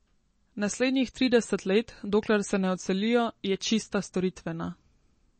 Naslednjih trideset let, dokler se ne odselijo, je čista storitvena.